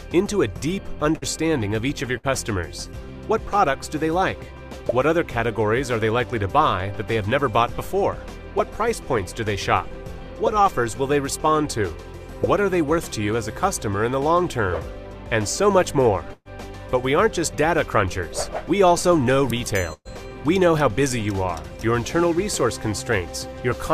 into a deep understanding of each of your customers. What products do they like? What other categories are they likely to buy that they have never bought before? What price points do they shop? What offers will they respond to? What are they worth to you as a customer in the long term? And so much more. But we aren't just data crunchers, we also know retail. We know how busy you are, your internal resource constraints, your